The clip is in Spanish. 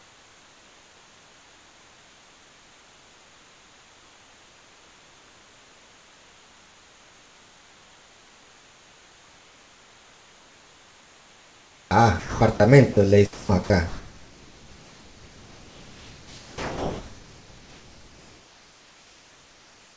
Ah, apartamentos le hicimos acá. Ok.